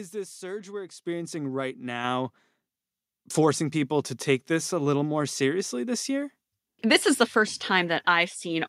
is this surge we're experiencing right now forcing people to take this a little more seriously this year? This is the first time that I've seen